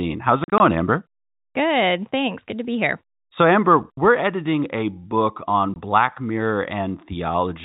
How's it going, Amber? Good. Thanks. Good to be here. So, Amber, we're editing a book on Black Mirror and theology